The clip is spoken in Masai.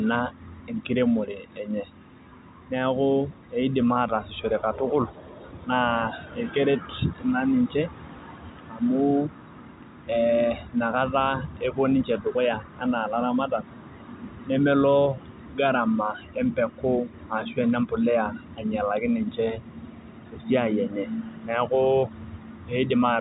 ina enkiremore enye neeku eidim ataasishore katukul amu keret ina ninche ee inakata epuo ninche dukuya enaa ilaramatak nemelo garama empuku ashuu enembolea neeku eidim